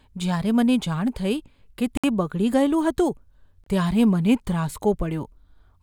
જ્યારે મને જાણ થઈ કે તે બગડી ગયેલું હતું, ત્યારે મને ધ્રાસ્કો પડ્યો.